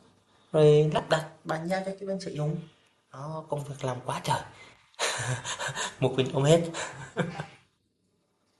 rồi lắp đặt bàn giao cho Kim Anh sử dụng đó công việc làm quá trời một mình ôm hết